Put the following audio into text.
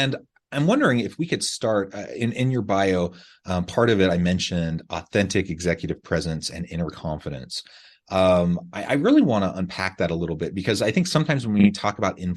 i'm wondering if we could start uh, in, in your bio um, part of it i mentioned authentic executive presence and inner confidence um, I, I really want to unpack that a little bit because i think sometimes when we talk about